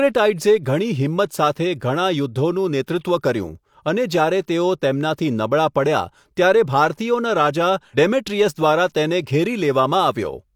યુક્રેટાઈડ્સે ઘણી હિંમત સાથે ઘણા યુદ્ધોનું નેતૃત્વ કર્યું, અને જ્યારે તેઓ તેમનાથી નબળા પડ્યા, ત્યારે ભારતીયોના રાજા ડેમેટ્રિયસ દ્વારા તેને ઘેરી લેવામાં આવ્યો.